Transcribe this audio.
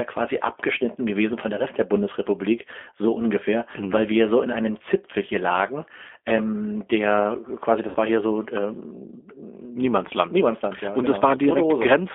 ja quasi abgeschnitten gewesen von der Rest der Bundesrepublik, so ungefähr, mhm. weil wir so in einem Zipfel hier lagen, ähm, der quasi, das war hier so ähm, Niemandsland. Niemandsland, ja. Und genau. das war direkt Grenze,